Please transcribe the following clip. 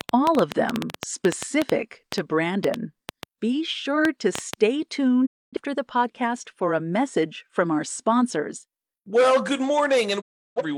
all of them specific to Brandon. Be sure to stay tuned after the podcast for a message from our sponsors well, good morning and